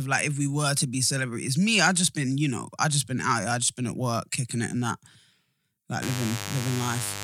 of like if we were to be celebrities. Me, I just been you know I just been out, I just been at work kicking it and that, like living living life.